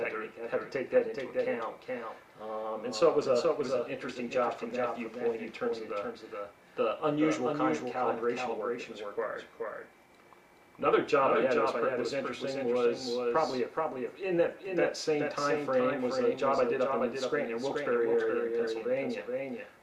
technique had to had to take that into account. Um, and so it was a it was an interesting job from that viewpoint in terms of the the unusual kind of calibration work that was required. Another job I had that was was interesting was probably a, in that that same time frame was a job I did up in the Scranton and Wilkes-Barre area in Pennsylvania.